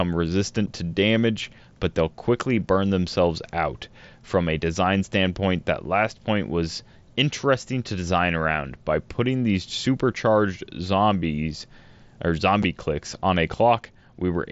resistant to damage, but they'll quickly burn themselves out. From a design standpoint, that last point was interesting to design around by putting these supercharged zombies or zombie clicks on a clock we were